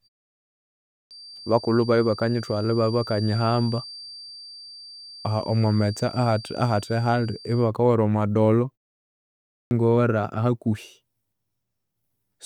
bakulhu bayi ibakanyithwalha ibabya bakanyihamba, omwamaghetse aha- ahathe hali. Ibakoghora omwadolo, ingaghora hakuhi.